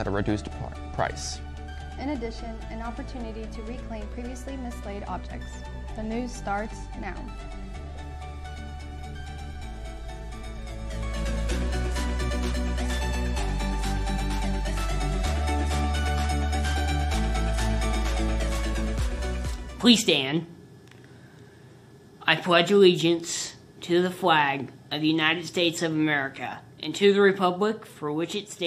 at a reduced price. In addition, an opportunity to reclaim previously mislaid objects. The news starts now. Please stand. I pledge allegiance to the flag of the United States of America and to the republic for which it